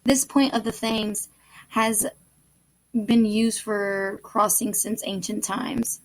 This point of the Thames has been used for crossing since ancient times.